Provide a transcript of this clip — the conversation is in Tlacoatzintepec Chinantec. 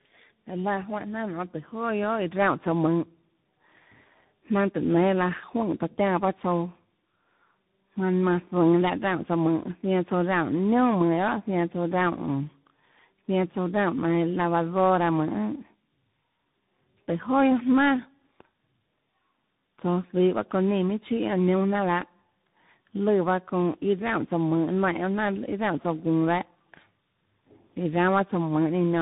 Laå laã juánhã jnanà nionê guiohà tùhå joà iã raunè tsouã mønhå jmaønâ tùhå nénâ laã juøè taã tiánã bahâ tsouã manã manã zønå láhã raunè tsouã mønhåzianã tsouã raunè niunà mønhå guiohà zianã tsouã raunè mmm zianã tsouã raunènainhå lavadora mønhån tùhå joà guionâ jnanàtsoå zihå çounã nínã minhà chihà guioân niúnâ jnanà lahâ lùã bahâ çounã iâ raunè tsouã mønhå naínhã guionâ jnanàlùã iã raunè tsouã guunå dehâ líã raúnâ bahâ tsouã mønhå ninâ niónã tùhå joà guionà jnanà taã zoúnâ jnanà raunê mønhåguiohâ naínhã guiaâ lenê jnanà dehâ ønå tsaíãñinhà bahâ láhå